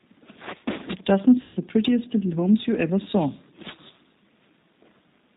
Dozens the prettiest little homes you ever saw.